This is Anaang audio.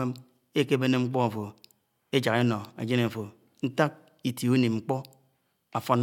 eḱebéne nḱpo afō yak eñe aj́én āfo. ñtat itie unim nkpo afọnọ